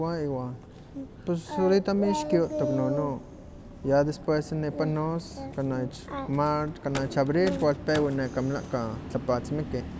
iwan pues orita mixkiuwtok nono, ya después nipanos kana ich marz- kanah ich abril walpewa neka melahka tlapatzmiki,